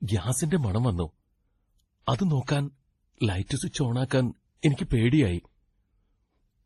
ഗ്യാസിന്റെ മണം വന്നു , അത് നോക്കാൻ ലൈറ്റ് സ്വിച്ച് ഓണാക്കാൻ എനിക്ക് പേടിയായി .